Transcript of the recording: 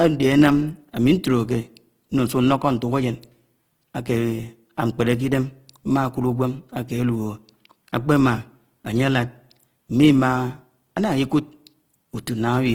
áde ánám ámi ntújéké núo ṉsúk ñlokọ nto-ejen ake ákpéléké Ideṃ mmā kúd ugwem ake eluho, ák̄pémá ánye álád mmi-mmah, álái-kúd útúd náh